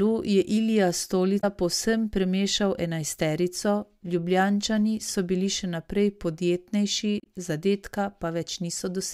je Ilija Stolica povsem premešal enajsterico, Ljubljančani so bili še naprej podjetnejši, zadetka pa več niso